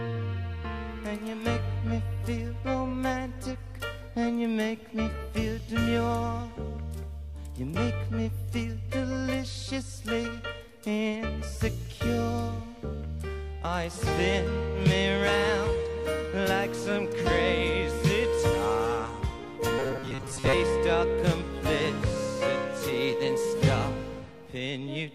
and you make me feel romantic, and you make me feel demure. You make me feel deliciously insecure. I spin me round like some crazy tar. You taste our complicity, then stop and you